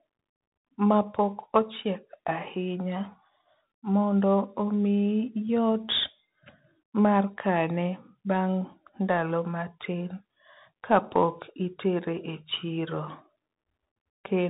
mapok ochiek ahinya mondo omiyi yot mar kane bang' ndalo matin kapok itere e chiro. Kendo